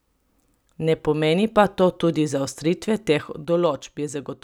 Ne pomeni pa to tudi zaostritve teh določb, je